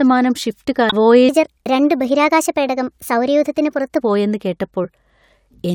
ശതമാനം ഷിഫ്റ്റ് കാരണം വോയേജർ രണ്ട് ബഹിരാകാശ പേടകം സൗരയൂഥത്തിന് പുറത്ത് പോയെന്ന് കേട്ടപ്പോൾ